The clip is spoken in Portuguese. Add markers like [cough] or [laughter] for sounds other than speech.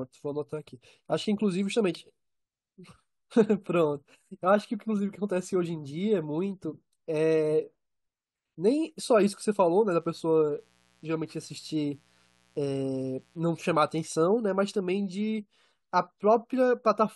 pronto, vou anotar aqui. Acho que, inclusive, justamente, [laughs] pronto. Eu acho que, inclusive, o que acontece hoje em dia muito é nem só isso que você falou, né, da pessoa geralmente assistir, é, não chamar atenção, né, mas também de a própria plataforma,